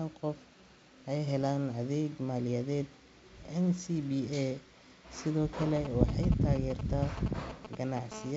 qof ay helaan adeeg maaliyadeed. NCBA sidoo kale waxay taageertaa ganacsiyada